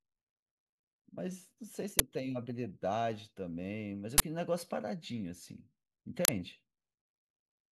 Mas não sei se eu tenho habilidade também, mas eu queria um negócio paradinho, assim. Entende?